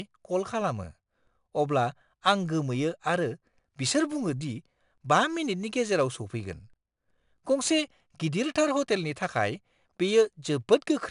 Call खालामो, अब्ला आं गोमोयो आरो बिसोर बुङो दि 5 मिनिटनि गेजेरावनो सौफैगोन। गंसे गिदिरथार ह'टेलनि थाखाय बेयो जोबोद गोख्रै!